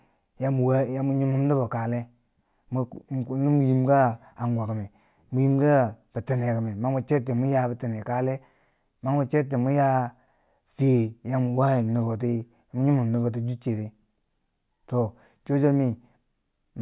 yamu waye, ya mo nyimom nubo kaale, mo mo yim yiim ka unguwa kime, mo yim yiin ka bitine kime, mani mwa cherti mo yaa bine kaale, ma mo cherti mo ya fiye mwa wayem nubo ti, mo nyimom nubo tichi chereu. to cho chuwo mi